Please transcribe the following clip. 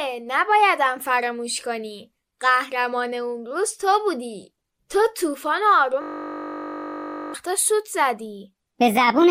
نبایدم فراموش کنی قهرمان اون روز تو بودی تو طوفان آروم درختها شوت زدی به زبونشون